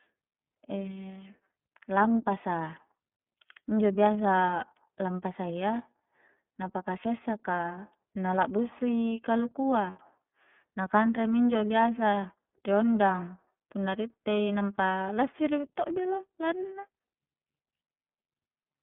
lampasa injo biasa lampasayya na paka sessa ka na la'busi kalukua, na kanre minjo biasa ri ondang punna ri ittei nampa lassiri to'i bela larinna